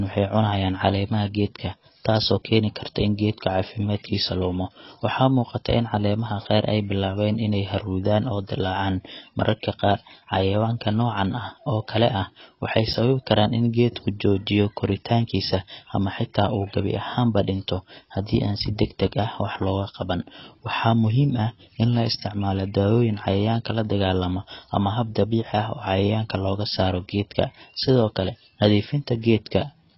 waxay cunayaan caleemaha geedka, taasoo keeni karta in geedka caafimaadkiisa lumo. Waxaa muuqata in caleemaha qaar ay bilaabeen inay huruudaan oo dilaacaan. Mararka qaar, cayayaanka noocan ah oo kale ah waxay sababi karaan in geedku joojiyo koritaankiisa, ama xitaa uu gebi ahaanba dhinto haddii aan si degdeg ah wax looga qaban. Waxaa muhiim ah in la isticmaalo daawooyin cayayaanka la dagaallama, ama hab dabiici ah oo cayayaanka looga saaro geedka. Sidoo kale, nadiifinta geedka